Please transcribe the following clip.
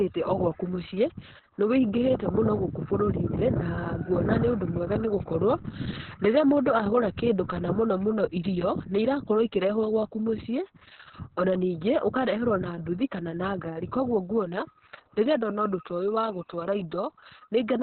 ũgũrĩte o gwaku mũciĩ, nĩ wĩingĩhĩte mũno gũkũ bũrũri-inĩ, na nguona nĩ ũndũ mwega nĩgũkorwo rĩrĩa mũndũ agũra kĩndũ, kana mũno mũno irio, nĩ irakorwo ikĩrehwo gwaku mũciĩ, ona ningĩ ũkareherwo na nduthi, kana na ngari, kwoguo nguona, rĩrĩa ndona ũndũ toyo wa gũtwara indo, nĩ ngenaga